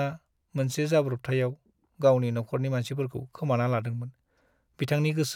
मोनसे जाब्रबथायाव गावनि न'खरनि मानसिफोरखौ खोमाना लादोंमोन, बिथांनि गोसोआ